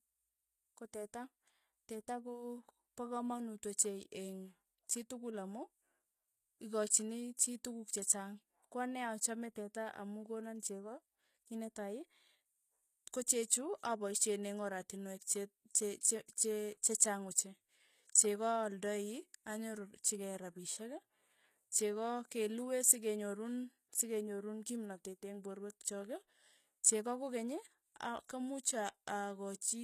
ko teta, teta ko pa kamanut ochei eng' chitikul amu ikachini chii tukuk che chang, ko ane achame teta amu konan cheko, kiit netai, ko chechu apasihen eng oratinwek che- che- che chaang ochei, cheko aaldai anyoruchikei rapishek, cheko kelue sikenyorun sikenyorun kimnatet eng porwek chook, cheko kokeny aa komuuch a- a kochi